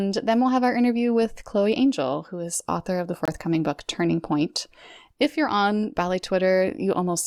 then we'll have our interview with Chloe Angyal, who is author of the forthcoming book Turning Pointe. If you're on ballet Twitter, you almost